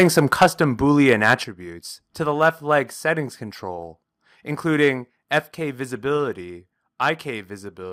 some custom Boolean attributes to the left leg settings control, including FK visibility, IK visibility,